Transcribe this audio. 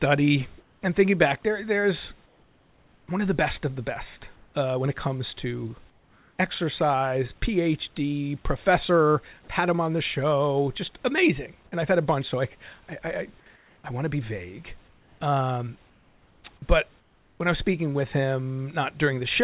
study and thinking back, there there's one of the best of the best uh, when it comes to exercise, PhD, professor. I've had him on the show, just amazing. And I've had a bunch, so I I I, I want to be vague, um, but when I was speaking with him, not during the